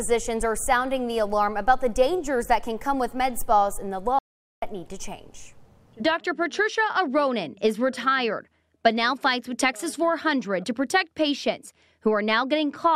physicians are sounding the alarm about the dangers that can come with med spas and the laws that need to change. Dr. Patricia Aronin is retired, but now fights with Texas 400 to protect patients who are now getting caught